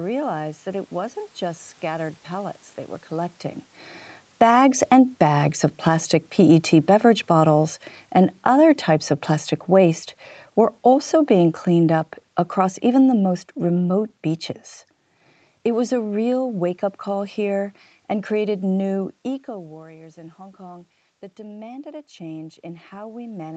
realize that it wasn't just scattered pellets they were collecting. Bags and bags of plastic PET beverage bottles and other types of plastic waste were also being cleaned up across even the most remote beaches. It was a real wake up call here and created new eco warriors in Hong Kong that demanded a change in how we managed